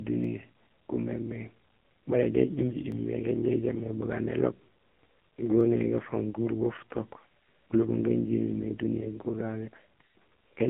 duniyee gumémééŋ; baré gang injé imimé ganja ijaam mé bagaan néloob gonoyee gafng gurubo futook. Gulobum ganjé imimé duniyee go gagé gaan